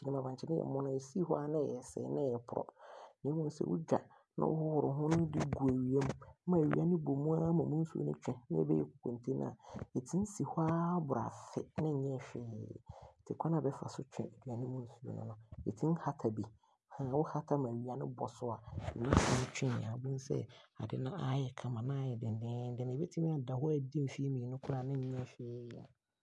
a ɛyɛ mono a, ɛsii hɔaa na ɔsɛe na ɔporɔ na mmom sɛ wodwa na wohohoro ho ne wode gu awiam ma awia no bɔm aa ma emu nsuo no twe na ɛbɛyɛ kokonte no a ɛtumi si hɔaa boro afe na ɔnyɛɛ hwee. Nti kwane a wobɛfa so aatwe aduane mu Nsuo no no. Yɛtumi hata bi wo hata ma awia he bɔ so a, ɛmu nsuo he twea wobɛhu sɛ adeɛ no aayɛ kama na aayɛ dennenen. Ɛbɛtumi aada hɔ aadi mfeɛ mmienu koraa na ɔnyɛɛ hwee.